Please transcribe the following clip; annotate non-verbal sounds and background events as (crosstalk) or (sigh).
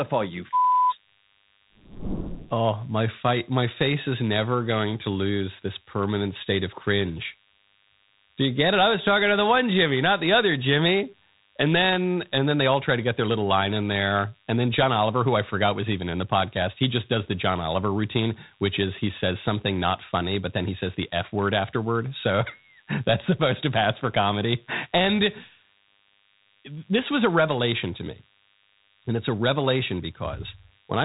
you. F- oh, my fight! My face is never going to lose this permanent state of cringe. Do you get it? I was talking to the one Jimmy, not the other Jimmy. And then and then they all try to get their little line in there. And then John Oliver, who I forgot was even in the podcast, he just does the John Oliver routine, which is he says something not funny, but then he says the F word afterward. So (laughs) (laughs) that's supposed to pass for comedy. And this was a revelation to me. And it's a revelation because when I